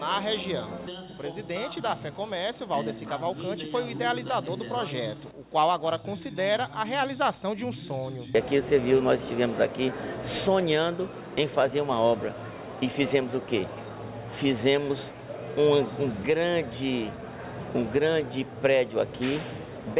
à região. O presidente da Fé Comércio, Valdeci Cavalcante, foi o idealizador do projeto, o qual agora considera a realização de um sonho. Aqui você viu, nós estivemos aqui sonhando em fazer uma obra. E fizemos o quê? Fizemos um, um grande, um grande prédio aqui,